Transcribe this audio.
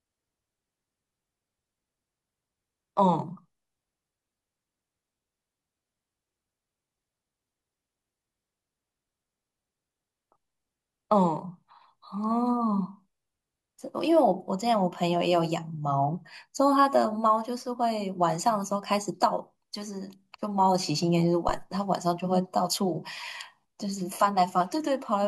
嗯嗯哦。这因为我我之前我朋友也有养猫，之后他的猫就是会晚上的时候开始到，就是就猫的习性应该就是晚，它晚上就会到处就是翻来翻，对对，跑来